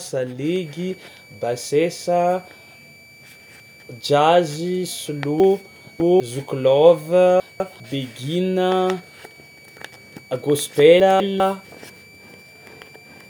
salegy, basesa, jazz, slow, zouk love, begina, gospel a,